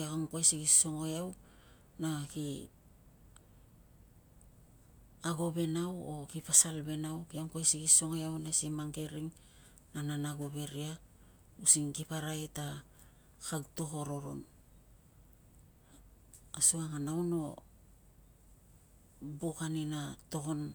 angkuai si ki songo iau na ki ago ve nau, o ki pasal ve nau. Ki angkuai si ki songo iau ane si mang ke ring an nan ago ve ria using ki pa arai ta kag to ko roron, asukang a nau no buk ani na togon